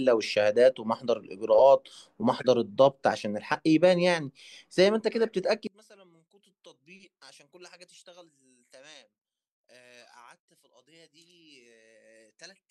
والشهادات ومحضر الاجراءات ومحضر الضبط عشان الحق يبان يعني زي ما انت كده بتتأكد مثلا من كود التطبيق عشان كل حاجة تشتغل تمام آه، قعدت في القضية دي آه، تلات